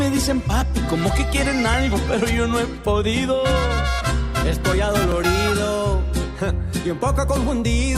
me dicen papi, como que quieren algo, pero yo no he podido. Estoy adolorido y un poco confundido.